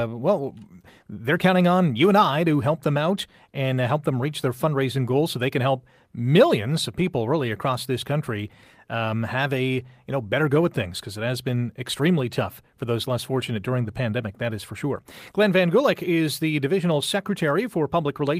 well, they're counting on you and I to help them out and help them reach their fundraising goals so they can help millions of people really across this country um, have a you know better go at things because it has been extremely tough for those less fortunate during the pandemic that is for sure glenn van gulik is the divisional secretary for public